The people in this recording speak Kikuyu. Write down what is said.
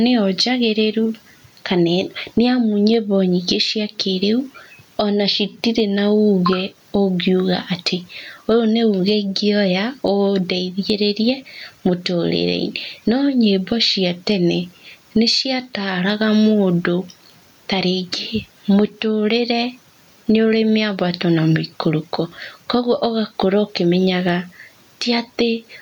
nĩyo njagĩrĩrũ, kana nĩamu nyimbo nyingĩ cia kĩrĩũ, ona citirĩ na uge ũngĩũga atĩ ũyũ nĩuge ingĩoya, ũndeithĩrĩrie, mũtũrĩreinĩ. No nyimbo cia tene, nĩciataraga mũndũ, ta rĩngĩ mũtũrĩre nĩũrĩ mĩambato na mĩikũrũko. Koguo ũgakũra ũkĩmenyaga ti atĩ